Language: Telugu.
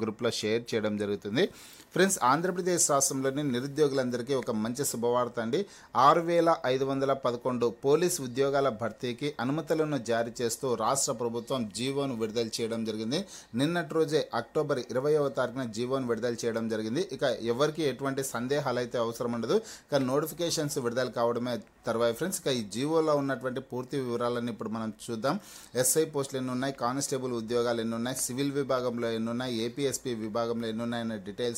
గ్రూప్లో షేర్ చేయడం జరుగుతుంది ఫ్రెండ్స్ ఆంధ్రప్రదేశ్ రాష్ట్రంలోని నిరుద్యోగులందరికీ ఒక మంచి శుభవార్త అండి ఆరు వేల ఐదు వందల పదకొండు పోలీస్ ఉద్యోగాల భర్తీకి అనుమతులను జారీ చేస్తూ రాష్ట్ర ప్రభుత్వం జీవోను విడుదల చేయడం జరిగింది నిన్నటి రోజే అక్టోబర్ ఇరవైవ తారీఖున జీవోను విడుదల చేయడం జరిగింది ఇక ఎవరికి ఎటువంటి సందేహాలు అయితే అవసరం ఉండదు ఇక నోటిఫికేషన్స్ విడుదల కావడమే తర్వాత ఫ్రెండ్స్ ఇక ఈ జీవోలో ఉన్నటువంటి పూర్తి వివరాలను ఇప్పుడు మనం చూద్దాం ఎస్ఐ పోస్టులు ఎన్ని ఉన్నాయి కానిస్టేబుల్ ఉద్యోగాలు ఎన్ని ఉన్నాయి సివిల్ విభాగంలో ఎన్ని ఉన్నాయి ఏపీఎస్పీ విభాగంలో ఎన్ని ఉన్నాయనే డీటెయిల్స్